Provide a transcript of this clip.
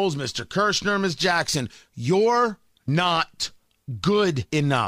Mr. Kirschner, Ms. Jackson, you're not good enough.